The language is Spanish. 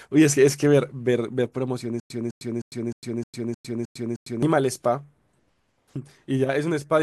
Uy, es que, es que ver, ver, ver promociones Animal Spa, y ya es un spa de